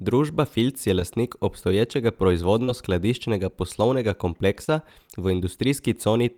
Družba Filc je lastnik obstoječega proizvodno skladiščnega poslovnega kompleksa v industrijski coni